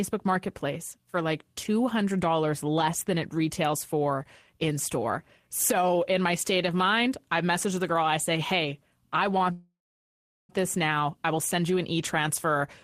Facebook Marketplace for like $200 less than it retails for in store. So in my state of mind, I message the girl. I say, "Hey, I want this now. I will send you an e-transfer.